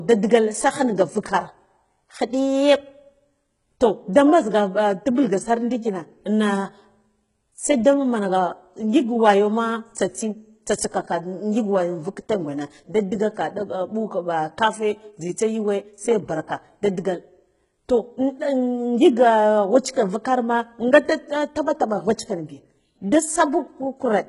da digal se ghinga vukar khiɗik to da masga tubulga sar ndikina na saida manga ngik woyamo tsa tsin tsaskaka ngik wayo vuk tengwena da digaka mɓuka kafe jzitsi yuwe se barka da digal toh ngiga gwachke vukarma nga da ta taɓa taɓa gwachken bi da sabo kure.